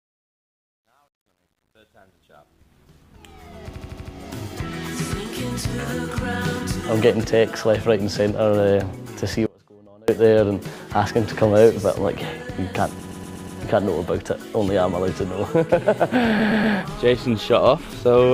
Now it's sunny. Third time's a charm. I'm getting takes left, right and centre. Uh, to see out there and ask him to come out, but I'm like, you can't, you can't know about it, only I'm allowed to know. Jason's shut off, so